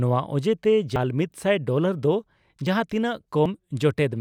ᱱᱚᱣᱟ ᱚᱡᱮᱛᱮ ᱡᱟᱞ ᱢᱤᱛᱥᱟᱭ ᱰᱚᱞᱟᱨ ᱫᱚ ᱡᱟᱸᱦᱟ ᱛᱤᱱᱟᱹᱜ ᱠᱚᱢ ᱡᱚᱴᱮᱫ